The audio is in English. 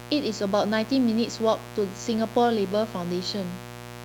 IT IS about nineteen minutes' Walk to Singapore Labour Foundation